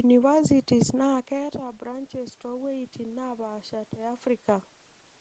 universities naa keeta branches toowuitin naapasha te Africa.